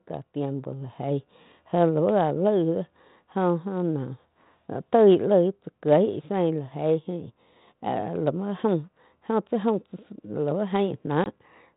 ká tiempo la ge muo jéh lau ká laig doh jo-jo noh toi laig tsá kieg zein lá jeig ain áh lau jaum, lau jain náh